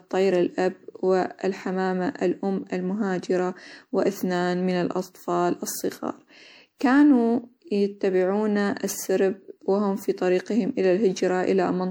الطير الأب، والحمامة الأم المهاجرة، وإثنان من الأطفال الصغار، كانوا يتبعون السرب وهم في طريقهم إلى الهجرة إلى